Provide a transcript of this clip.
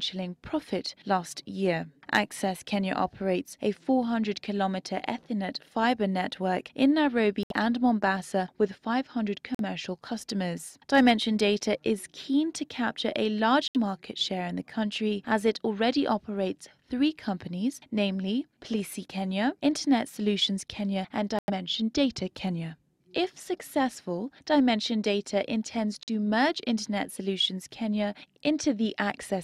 shilling profit last year. Access Kenya operates a 400 kilometer Ethernet fiber network in Nairobi and Mombasa with 500 commercial customers. Dimension Data is keen to capture a larger market share in the country as it already operates three companies, namely Plessey Kenya, Internet Solutions Kenya, and Dimension Data Kenya. If successful, Dimension Data intends to merge Internet Solutions Kenya into the Access